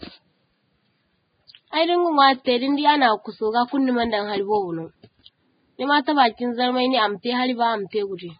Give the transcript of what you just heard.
toh Ay dinga nwari te din di a nagu kuso ga kul nimaŋ daŋ hari bobo no, nima ta bakiŋ zarmai ne ama te hari ba ama te gude,